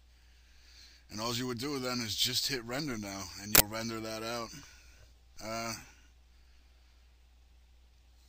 and all you would do then is just hit render now will render that out uh,